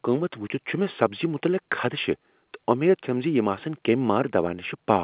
قۭمت وچھتھ چھُ مےٚ سبزی متعلق خدشہ تہٕ امید چھم ز یم آسن کیٚمۍ مار دوا نشہ پاک۔